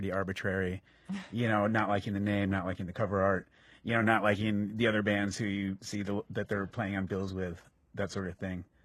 arbitrary. you know, not liking the name, not liking the cover art, you know, not liking the other bands who you see the, that they're playing on bills with, that sort of thing